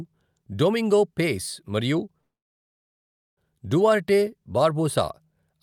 Domingo Paes మరియు Duarte Barbosa